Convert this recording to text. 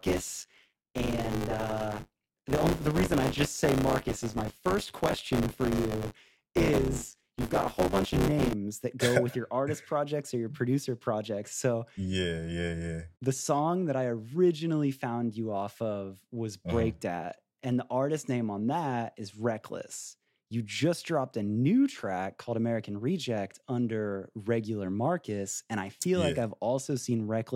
Marcus and uh the the reason I just say Marcus is my first question for you is you've got a whole bunch of names that go with your artist projects or your producer projects. So yeah, yeah, yeah. The song that I originally found you off of was "Breakdat uh-huh. and the artist name on that is Reckless. You just dropped a new track called American Reject under Regular Marcus, and I feel yeah. like I've also seen Reckless